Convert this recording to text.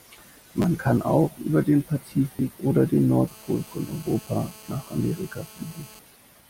Man kann auch über den Pazifik oder den Nordpol von Europa nach Amerika fliegen.